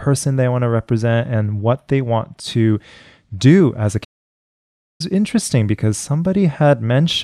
person they want to represent, and what they want to do as a was interesting because somebody had mentioned